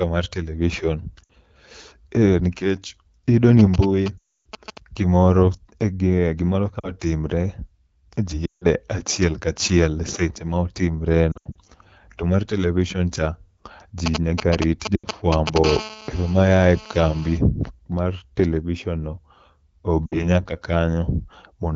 mar television nikech iyudo ni mbui, gimoro ka otimre, ji yude achiel kachiel seche ma otimreno. To mar television cha, ji nyaka rit jafwambo maya e kambi mar television no, obi nyaka kanyo mondo